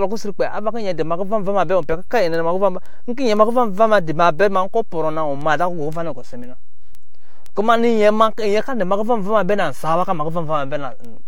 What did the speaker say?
lɛus rukpɛ kɔ nyɛ du maku vanva mabɛ wɔ takɔ kayi yɛ nɛ du ma kuvan va nkɔ nyɛ ɗu maku van va ma bɛ ma iwɔn ma ada kɔ gɔ kuva nc gi sɛmɛ na kuma nɔ nyɛ ka du ma kuvanva bɛ nɛ amsa awa kadu ma kuvanva ma bɛ nkpi